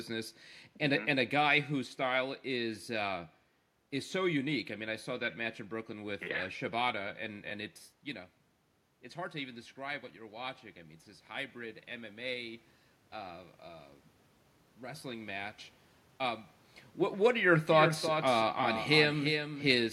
business, and mm-hmm. a, and a guy whose style is uh, is so unique. I mean, I saw that match in Brooklyn with uh, yeah. uh, Shibata, and and it's you know, it's hard to even describe what you're watching. I mean, it's this hybrid MMA uh, uh, wrestling match. Um, what what are your thoughts on him? His